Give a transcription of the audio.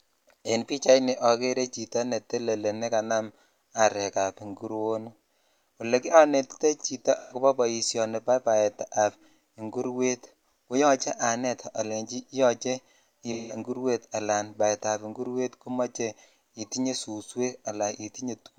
En pichaini ogere chito neteleli ne kanam arek ab inguronik ole onetitoi chito ako boishoni bo baet ab ingurwetko yoch anet ale yoche ala baet ab ingurwet komoche itiny suswek al itinye tuguk